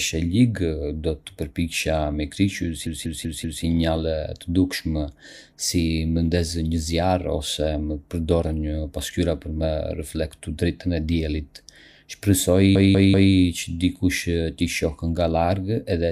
e ligë, do të përpiqesha me kriju sinjale të dukshme, si me ndezë një zjarr ose me përdorë pasqyra për me reflektu dritën e diellit. Shpresoj që dikush t’i shohë nga larg edhe